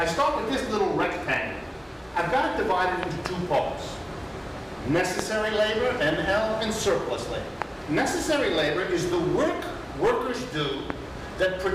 I start with this little rectangle. I've got it divided into two parts. Necessary labor, NL, and surplus labor. Necessary labor is the work workers do that